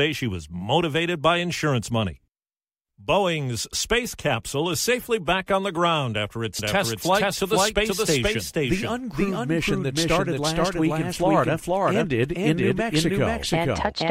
say she was motivated by insurance money. Boeing's space capsule is safely back on the ground after its test flight to the space station. The uncrewed mission that started last week in Florida ended in New Mexico. And touchdown